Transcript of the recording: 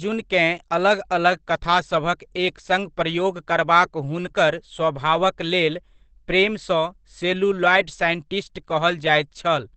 अलग अलग कथासभक एकसङ्ग प्रयोग करबाक हुनकर स्वभावक लेल प्रेमसँ 'सेलुलॉयड साइंटिस्ट' कहल जायत छल।